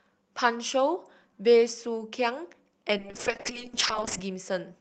Pan Shou Bey Soo Khiang and Franklin Charles Gimson